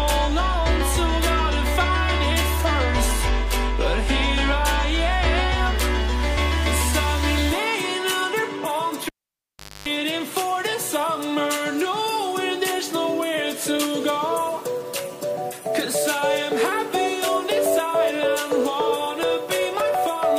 hold on to Gotta find it first, but here I am under palm waiting for